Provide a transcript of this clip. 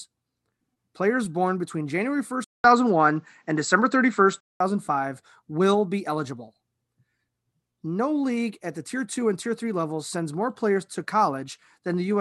Players born between January 1st, 2001 and December 31st, 2005 will be eligible. No league at the Tier 2 and Tier 3 levels sends more players to college than the